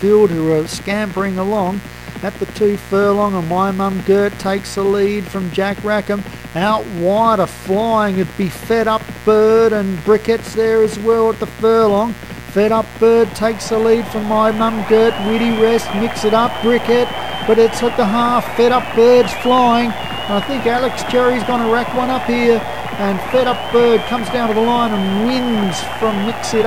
field who are scampering along at the two furlong. And My Mum Gert takes the lead from Jack Rackham out wide, a flying. It'd be fed up bird and brickets there as well at the furlong. Fed up bird takes the lead from My Mum Gert, witty rest, mix it up, Briquette, but it's at the half. Fed up birds flying, and I think Alex Cherry's going to rack one up appear. And Fed Up Bird comes down to the line and wins from Mix It